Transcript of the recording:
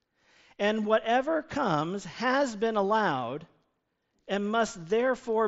And whatever comes has been allowed and must therefore